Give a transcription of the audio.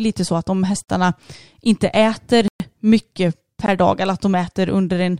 lite så att om hästarna inte äter mycket per dag eller att de äter under en